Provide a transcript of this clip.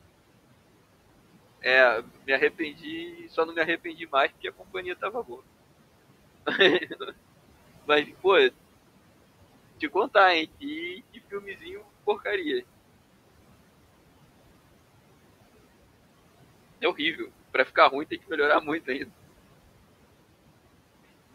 É, me arrependi, só não me arrependi mais porque a companhia tava boa. Mas, pô, te contar, hein? Que, que filmezinho porcaria. É horrível. Pra ficar ruim tem que melhorar muito ainda.